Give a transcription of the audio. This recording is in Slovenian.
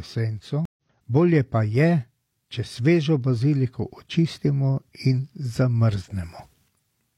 senco, bolje pa je, če svežo baziliko očistimo in zamrznemo.